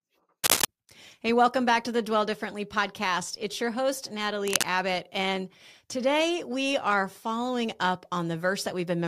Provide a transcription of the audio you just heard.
Hey, welcome back to the Dwell Differently podcast. It's your host, Natalie Abbott. And today we are following up on the verse that we've been